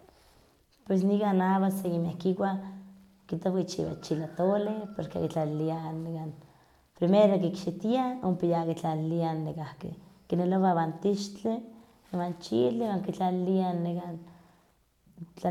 Pues nikan abas seki kichiwah kihtowa kichiwah chileatole porque kitlialiah nekan. primero kikxitiah ompa ya kitlaliliah nekan kinelowah iwan tixtli iwan kitlaliliah nekan